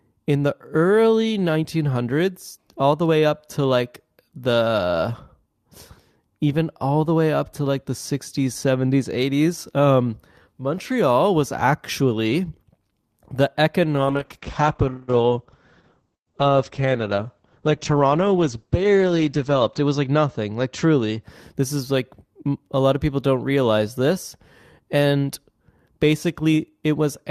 in the early 1900s, all the way up to like the even all the way up to like the 60s, 70s, 80s, um, Montreal was actually the economic capital of Canada. Like Toronto was barely developed. It was like nothing. Like truly, this is like a lot of people don't realize this, and basically it was